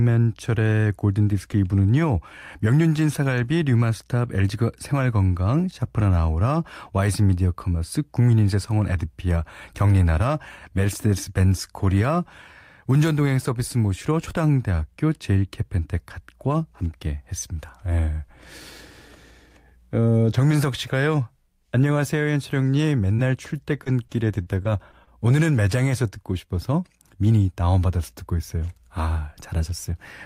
김현철의 골든디스크 2부는요. 명륜진 사갈비, 류마스탑, LG 생활건강, 샤프라나우라, 와이즈미디어 커머스, 국민인세 성원 에드피아, 경리나라, 멜세데스 벤스 코리아, 운전동행 서비스 모시로 초당대학교 제일캐펜텍 갓과 함께 했습니다. 예. 어, 정민석 씨가요. 안녕하세요 현철형님 맨날 출퇴근길에 듣다가 오늘은 매장에서 듣고 싶어서 미니 다운받아서 듣고 있어요. 아 잘하셨어요.